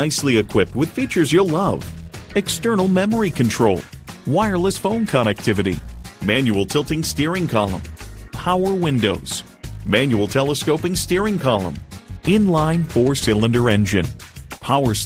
nicely equipped with features you'll love. External memory control, wireless phone connectivity, manual tilting steering column, power windows, manual telescoping steering column, inline four-cylinder engine, power